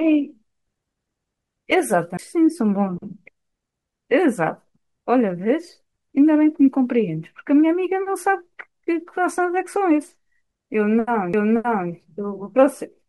mim, exatamente. Esses sim são bons. Exato. Olha, vês? Ainda bem que me compreendes, porque a minha amiga não sabe que, que croissants é que são esses. Eu não, isto- eu- próxima,